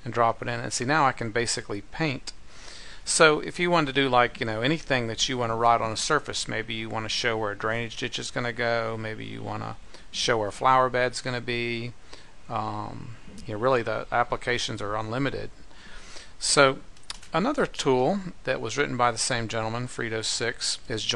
and drop it in. And see, now I can basically paint so if you want to do like, you know, anything that you want to write on a surface, maybe you want to show where a drainage ditch is going to go, maybe you want to show where a flower bed's going to be. Um, you know, really the applications are unlimited. So another tool that was written by the same gentleman, Fredo6, is